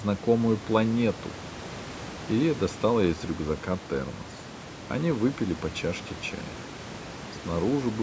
незнакомую планету. Ирия достала из рюкзака термос. Они выпили по чашке чая. Снаружи был